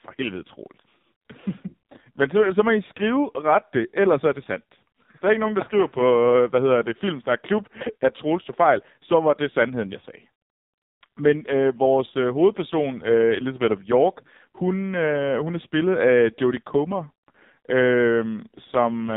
for helvede troligt. men så, så må I skrive ret det, ellers er det sandt. Hvis der er ikke nogen, der på, øh, hvad hedder det, Filmsnak Klub, at Troels tog fejl, så var det sandheden, jeg sagde. Men øh, vores øh, hovedperson, øh, Elizabeth of York, hun, øh, hun er spillet af Jodie Comer, øh, som